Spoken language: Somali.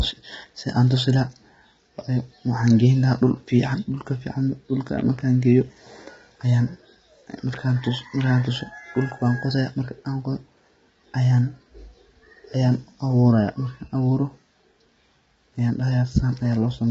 maxan geyni laha dul fican, dulka fican markan geyo ayan marki an tuso, dulka waqodhaya, markan qodha ayan abuuraya ,markan abuuro ayan dahaya san aya lasomeya.